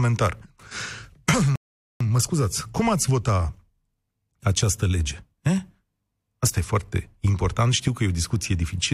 parlamentar, mă scuzați, cum ați vota această lege. Eh? Asta e foarte important. Știu că e o discuție dificilă,